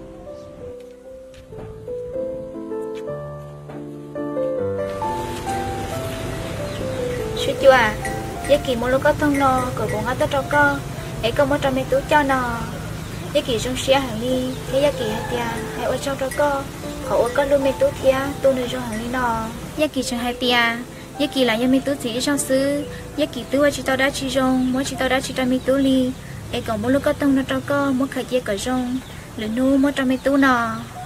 chua à, giá kỳ mua lúc có thân nô, cậu cũng ngó tới cho con, hãy con mới cho mẹ tú cho nò thế trong xe hàng ly thế gia kỳ hai tia trong đó có khẩu ô con luôn mê tú thia tu nơi trong hàng ly nọ gia trong hai tia gia là gia mê tú chỉ trong sư gia kỳ tu chỉ tao đã chỉ trong mỗi chỉ tao đã chỉ trong mê tú ly e còn mỗi lúc có tông nó trong có mỗi khởi gia cởi trong lửa nu mỗi trong mê tú nọ